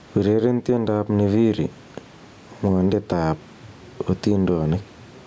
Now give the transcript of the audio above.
ureren tiendab nviiri mwondetab otindonik